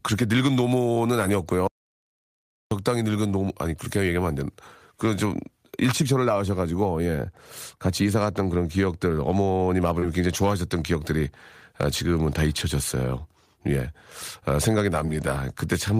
그렇게 늙은 노모는 아니었고요. 적당히 늙은 노모, 아니, 그렇게 얘기하면 안 되는. 그 좀, 일찍 저를 낳으셔가지고, 예. 같이 이사 갔던 그런 기억들, 어머님, 아버님 굉장히 좋아하셨던 기억들이 아, 지금은 다 잊혀졌어요. 예. 아, 생각이 납니다. 그때